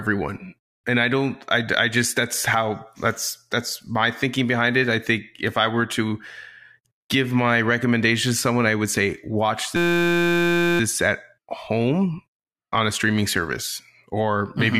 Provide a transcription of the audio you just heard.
everyone. And I don't, I, I just, that's how, that's, that's my thinking behind it. I think if I were to give my recommendation to someone, I would say, watch this at home on a streaming service or maybe